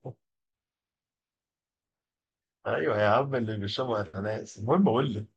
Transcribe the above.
ايوه يا عم اللي بيشربوا اناناس المهم اقول لك